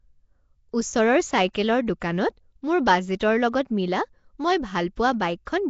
ওচৰৰ চাইকেলৰ দোকানত মোৰ বাজেটৰ লগত মিলা মই ভাল পোৱা বাইকখন